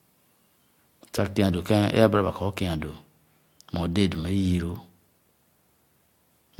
sah kia dōō kèn é alaba kɔ o´kia dōō. meh o´dee dum e ̄ yii lōō.